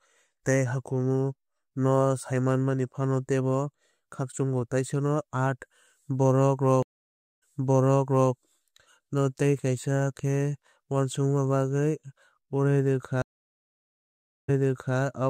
tei hukumu no saimannani phanno teibo khagchungo. Teisa no art borokro no tei kaisa khe uansukna bagwi uarwi rwkha